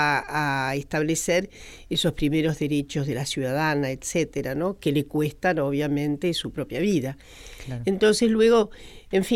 a establecer esos primeros derechos de la ciudadana, etcétera, ¿no? que le cuestan obviamente su propia vida. Entonces, luego, en